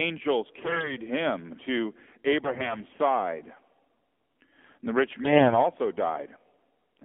angels carried him to Abraham's side. And the rich man also died